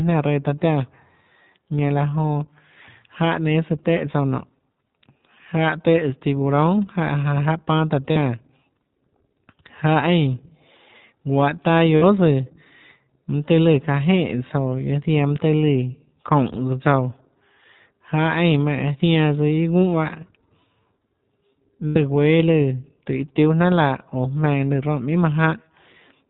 jniáã reã taã tiánã ñanã laã jonã áhã nénâ søã tùhã tsouã nionê jáhã téhãs tiburón janã jáhã panâ taã tiánã jáhã eínã guahå taâ guiohà tsøã mønâ tøhê lùã çaã jenè tsouã guiaâ ziaã mønâ tøhê lùã çoúnhå søã tsouã jáhã eínã menê zianã iâ tsøã iâ gúnhã bahâ guéâ lùã tùhå iâ tiuhâ jnanhà laã oå jmaønã lùã ronè minhà manã jánhã